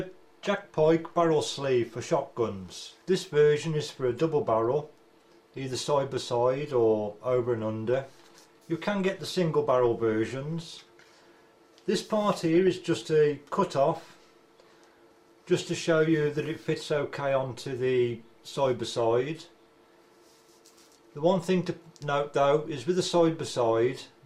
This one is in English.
Jack Pyke barrel sleeve for shotguns. This version is for a double barrel, either side by side or over and under. You can get the single barrel versions. This part here is just a cut off, just to show you that it fits okay onto the side by side. The one thing to note though is with the side by side,